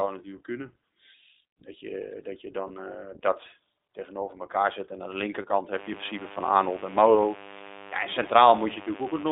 zou natuurlijk kunnen. Dat je, dat je dan eh, dat tegenover elkaar zet. En aan de linkerkant heb je in principe van Arnold en Mauro. Ja, en centraal moet je natuurlijk ook het